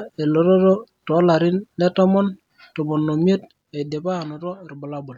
elototo too larin le 10 15 eidipa aanoto irbulabol.